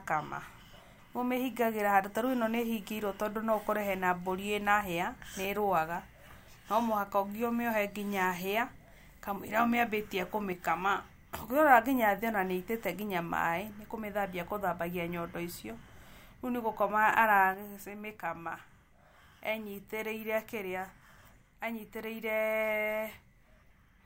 arakama, rĩu ũmĩhingagĩra handũ, ta rĩu ĩno no ũkore mbũri ĩ na hĩa nĩrũaga, no nginya ũmĩohe nginya hĩa kamũira ũmĩambĩtie kũmĩkama. Ũngĩrora nginya thĩ nĩaitĩte maaĩ nĩgũthambia agũthambagia nyondo icio, rĩu nĩkũmĩkama aramĩkama anyitĩrĩire